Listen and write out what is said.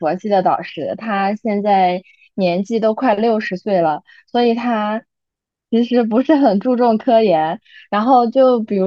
佛系的导师，他现在年纪都快六十岁了，所以他其实不是很注重科研。然后就比如